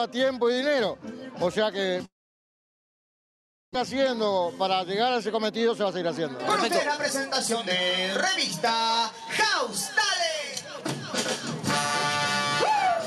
tiempo y dinero. O sea que haciendo para llegar a ese cometido, se va a seguir haciendo. Con la presentación de revista House,